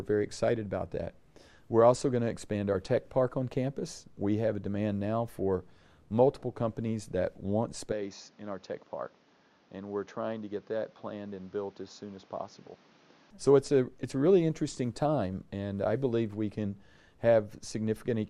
very excited about that. We're also going to expand our tech park on campus. We have a demand now for multiple companies that want space in our tech park, and we're trying to get that planned and built as soon as possible. So it's a it's a really interesting time, and I believe we can have significant